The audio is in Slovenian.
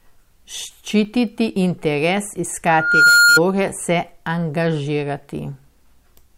Ščititi interes, iskati razloge, se angažirati.